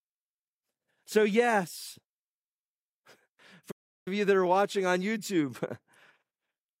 So, yes, for of you that are watching on YouTube,